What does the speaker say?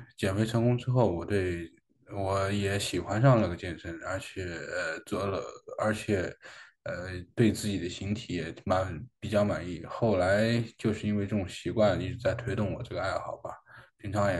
减肥成功之后，我对我也喜欢上了个健身，而且呃做了，而且呃对自己的形体也蛮比较满意。后来就是因为这种习惯一直在推动我这个爱好吧，平常也